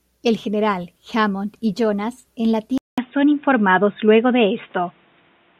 El General Hammond y Jonas en la Tierra son informados luego de esto.